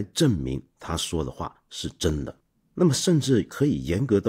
证明他说的话是真的。那么，甚至可以严格